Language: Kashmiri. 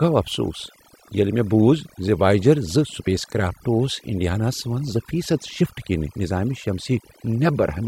گوٚو افسوس ییٚلہ مےٚ بوٗز زِ واییجر زٕ سپیس کرافٹ اوس اینٹینا ہس منٛز زٕ فیصد شفٹ کِنہِ نظام شمسی نیبر